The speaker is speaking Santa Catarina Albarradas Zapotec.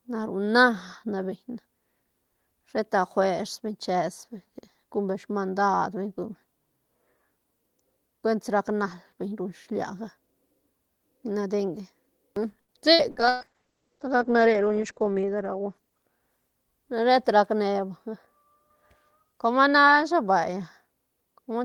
na run na ne beñ na sheta fuers beñ ches beñ guñ beñ smandad beñ guñ beñ cuestis rac nal bel ruñ shiliaga sic nac dengue sic gal la gac nere ruña scomida ragua na sheta rac ne banga coma nasha vay conda